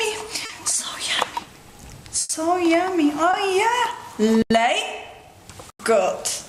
So yummy. So yummy. Oh, yeah. Lay. Good.